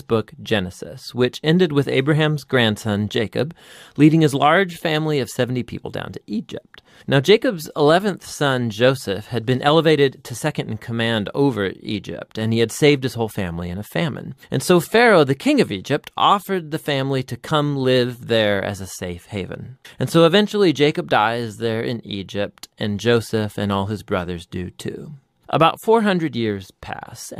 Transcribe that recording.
book, Genesis, which ended with Abraham's grandson, Jacob, leading his large family of 70 people down to Egypt. Now, Jacob's 11th son, Joseph, had been elevated to second in command over Egypt, and he had saved his whole family in a famine. And so Pharaoh, the king of Egypt, offered the family to come live there as a safe haven. And so eventually, Jacob dies there in Egypt, and Joseph and all his brothers do too. About 400 years pass,